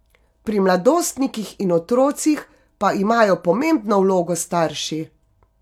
Pri mladostnikih in otrocih pa imajo pomembno vlogo starši.